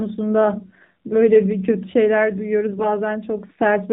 konusunda böyle bir kötü şeyler duyuyoruz. Bazen çok sert ve